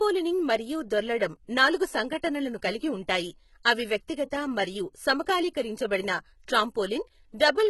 trampolining మరియు దొర్లడం నాలుగు సంఘటనలను కలిగి ఉంటాయి, అవి వ్యక్తిగత మరియు సమకాలీకరించబడిన ట్రాంపోలిన్, డబుల్